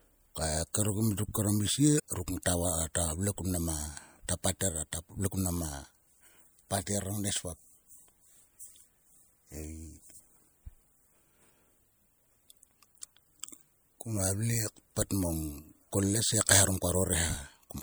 Okei kero minduk kero mi sie ngata vle kun mnam a pater ma pater ngnes vop ei. Koma vle kpat mang ko les he kaeharom koaro reha. Kom